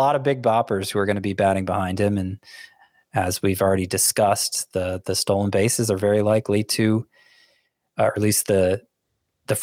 lot of big boppers who are going to be batting behind him. And as we've already discussed, the the stolen bases are very likely to, or at least the the